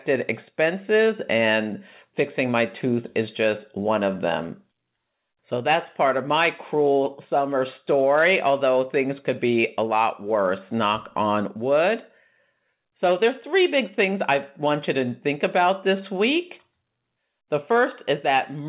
expenses, and fixing my tooth is just one of them. So that's part of my cruel summer story, although things could be a lot worse. Knock on wood. So there are three big things I want you to think about this week. The first is that